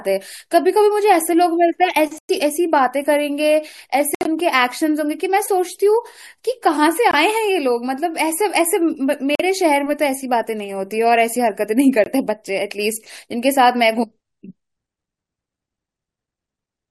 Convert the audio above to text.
कभी कभी मुझे ऐसे लोग मिलते हैं ऐसी ऐसी बातें करेंगे ऐसे उनके एक्शंस होंगे कि मैं सोचती हूँ कि कहाँ से आए हैं ये लोग मतलब ऐसे ऐसे म- मेरे शहर में तो ऐसी बातें नहीं होती और ऐसी हरकतें नहीं करते बच्चे एटलीस्ट जिनके साथ मैं घूम